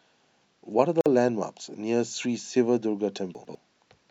what are the landmarks near Sri Siva Durga Temple